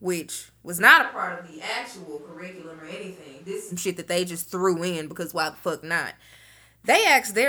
which was not a part of the actual curriculum or anything, this is some shit that they just threw in because why the fuck not? They asked their